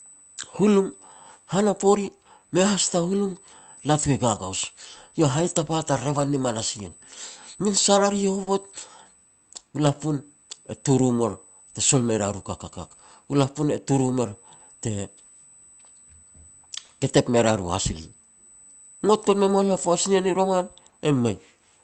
hulung, han a pore mei has ta hulung, latu e gagaos. Iau a hai tapa tara revAn ni manas ien. Min sarare hovot, u lapun e turu mer te sual me ria ru kakakak, lapun e turu mer te ketep me ria ru hasili. Ngot gon me moa lu a poaj nien i roman, e mei,